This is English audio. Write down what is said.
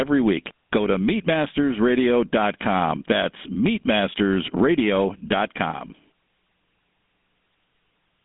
every week go to meatmastersradio.com. That's meatmastersradio.com.